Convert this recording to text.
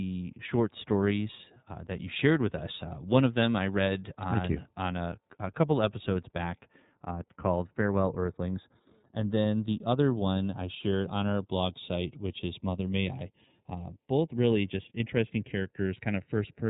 the short stories uh, that you shared with us. Uh, one of them I read on, on a, a, couple episodes back uh, called Farewell Earthlings. And then the other one I shared on our blog site, which is Mother May I. Uh, both really just interesting characters, kind of first